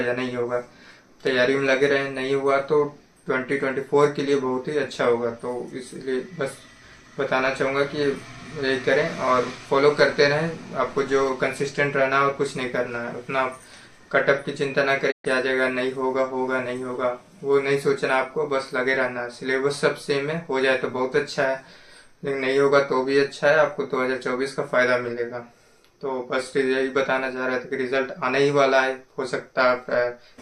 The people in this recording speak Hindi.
या नहीं होगा तैयारी में लगे रहें नहीं हुआ तो 2024 के लिए बहुत ही अच्छा होगा तो इसलिए बस बताना चाहूँगा कि ये करें और फॉलो करते रहें आपको जो कंसिस्टेंट रहना और कुछ नहीं करना है उतना कटअप की चिंता ना करें क्या जाएगा नहीं होगा होगा नहीं होगा वो नहीं सोचना आपको बस लगे रहना सिलेबस सब सेम है हो जाए तो बहुत अच्छा है लेकिन नहीं होगा तो भी अच्छा है आपको दो हजार चौबीस का फायदा मिलेगा तो बस यही बताना चाह रहा था कि रिजल्ट आने ही वाला है हो सकता है